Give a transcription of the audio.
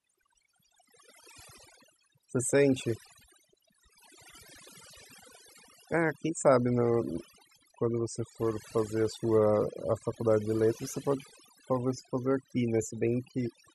Você sente? É, quem sabe, no, quando você for fazer a sua a faculdade de letras, você pode talvez fazer aqui, né? Se bem que